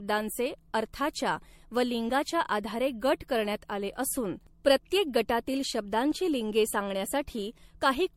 शब्दांचे अर्थाच्या व लिंगाच्या आधारे गट करण्यात आले असून प्रत्येक गटातील शब्दांची लिंगे सांगण्यासाठी काही